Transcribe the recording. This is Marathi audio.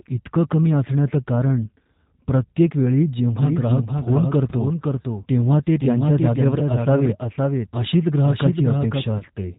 इतकं कमी असण्याचं कारण प्रत्येक वेळी जेव्हा ग्राहक फोन करतो तेव्हा ते त्यांच्या जागेवर असावेत अशीच ग्राहकाची अपेक्षा असते.